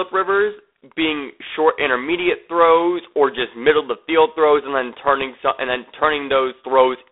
rivers being short intermediate throws or just middle of the field throws and then turning so, and then turning those throws